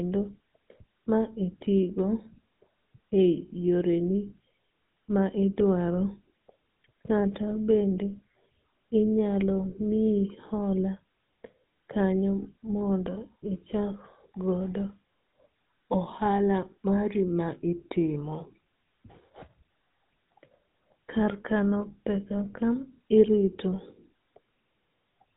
endo ma iti go e yore ni ma idwaro kata bende inyalo miyi hola kanyo mondo ichak godo ohala mari ma itimo. Kar kano pesa kanyo irito